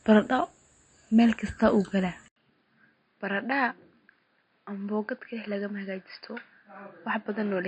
waxbadan barada ambogad kali lagamahagajisto wax badan